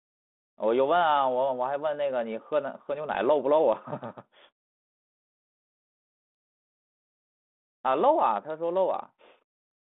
我又问啊，我我还问那个你喝奶喝牛奶漏不漏啊？啊漏啊，他说漏啊。